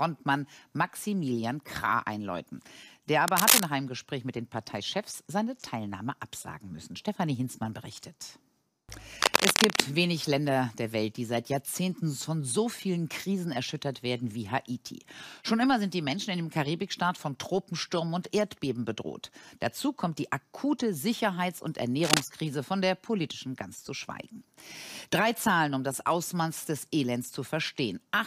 Frontmann Maximilian Krah einläuten. Der aber hatte nach einem Gespräch mit den Parteichefs seine Teilnahme absagen müssen. Stefanie Hinzmann berichtet. Es gibt wenig Länder der Welt, die seit Jahrzehnten von so vielen Krisen erschüttert werden wie Haiti. Schon immer sind die Menschen in dem Karibikstaat von Tropenstürmen und Erdbeben bedroht. Dazu kommt die akute Sicherheits- und Ernährungskrise, von der politischen ganz zu schweigen. Drei Zahlen, um das Ausmaß des Elends zu verstehen.